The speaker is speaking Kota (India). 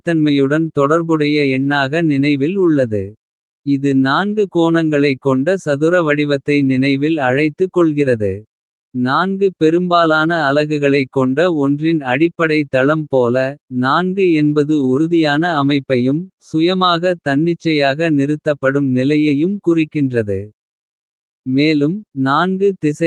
நிலைத்தன்மையுடன். தொடர்புடைய எண்ணாக நினைவில் உள்ளது. இது நான்கு கோணங்களைக் கொண்ட சதுர வடிவத்தை. நினைவில் அழைத்துக் கொள்கிறது நான்கு பெரும்பாலான. அலகுகளைக் கொண்ட ஒன்றின் அடிப்படை தளம் போல. நான்கு என்பது உறுதியான அமைப்பையும். சுயமாக தன்னிச்சையாக நிறுத்தப்படும் நிலையையும் குறிக்கின்றது. மேலும் நான்கு